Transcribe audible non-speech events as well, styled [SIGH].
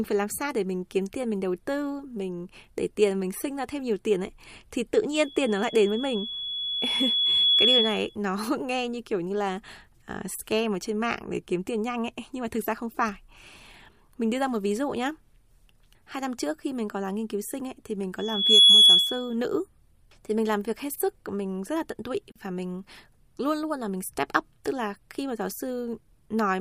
phải làm sao để mình kiếm tiền mình đầu tư mình để tiền mình sinh ra thêm nhiều tiền ấy thì tự nhiên tiền nó lại đến với mình [LAUGHS] cái điều này nó [LAUGHS] nghe như kiểu như là uh, scam ở trên mạng để kiếm tiền nhanh ấy nhưng mà thực ra không phải mình đưa ra một ví dụ nhé hai năm trước khi mình có là nghiên cứu sinh ấy thì mình có làm việc một giáo sư nữ thì mình làm việc hết sức mình rất là tận tụy và mình luôn luôn là mình step up tức là khi mà giáo sư nói